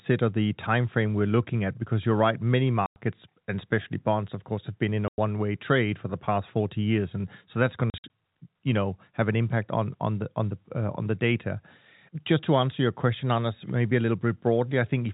consider the time frame we're looking at because you're right many markets and especially bonds of course have been in a one way trade for the past 40 years and so that's going to you know have an impact on on the on the uh, on the data just to answer your question, Anders, maybe a little bit broadly, I think if